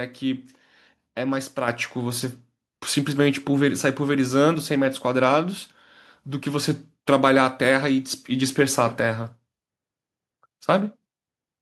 que é mais prático você simplesmente pulver, sair pulverizando 100 metros quadrados do que você trabalhar a terra e, dis- e dispersar a terra, sabe?